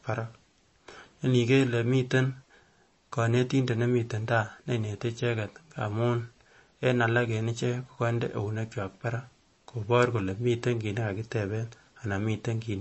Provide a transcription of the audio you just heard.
barak neiniker ile miten kanetindet nemiten taa neinete icheket amun en alak en ichek kokonde eunek kwak barak kobor kole miten kiy nekakiteben anan miten kit